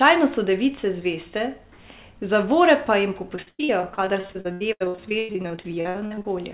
so device zveste, zavore pa jim popustijo, kadar se zadeve v zvezi ne odvijajo najbolje.